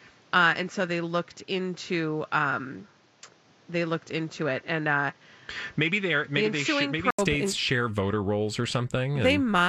Uh, and so they looked into um, they looked into it and uh, maybe they're maybe the they maybe states in- share voter rolls or something. And- they